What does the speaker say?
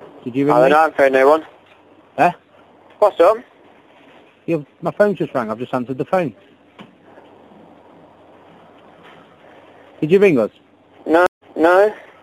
Did you ring I don't know, I'm phoning no one. Eh? What's up? Yeah, my phone just rang, I've just answered the phone. Did you ring us? No.